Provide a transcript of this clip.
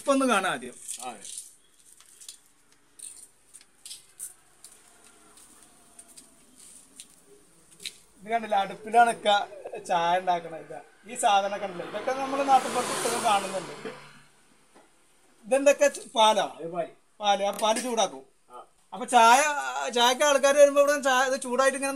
അടുപ്പൊന്ന് കാണാം ആദ്യം ഇത് കണ്ടില്ല അടുപ്പിലാണ് ഇക്ക ചായ ഉണ്ടാക്കണത് ഇതാ ഈ സാധനം കണ്ടില്ല ഇതൊക്കെ നമ്മുടെ നാട്ടിൻപുറത്തൊക്കെ കാണുന്നുണ്ട് ഇതെന്തൊക്കെ പാലാ പാല് ആ പാല് ചൂടാക്കും അപ്പൊ ചായ ചായക്ക് ആൾക്കാർ വരുമ്പോ ഇവിടെ ചായ ചൂടായിട്ട് ഇങ്ങനെ